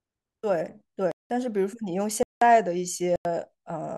对对，但是比如说你用现在的一些呃，